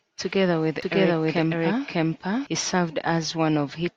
Together with Erich Kempka, he served as one of